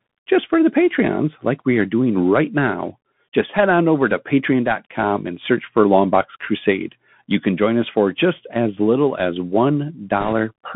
just for the Patreons, like we are doing right now, just head on over to patreon.com and search for Longbox Crusade. You can join us for just as little as $1